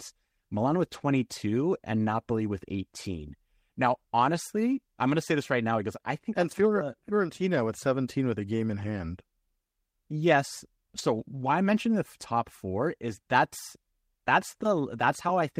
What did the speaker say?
Milan with 22, and Napoli with 18. Now, honestly, I'm going to say this right now because I think and Fiorentina with 17 with a game in hand. Yes. So why I mentioned the top four is that's that's the that's how I think